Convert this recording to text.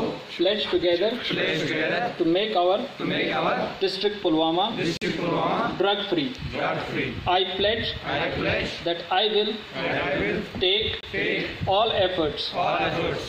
pledge together, pledge together to make our, to make our district Pulwama, district Pulwama drug free. Drug free. I pledge, I pledge that I will, that I will take, take all efforts, all efforts